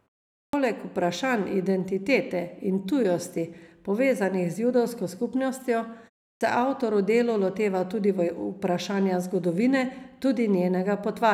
Poleg vprašanj identitete in tujosti, povezanih z judovsko skupnostjo, se avtor v delu loteva tudi vprašanja zgodovine, tudi njenega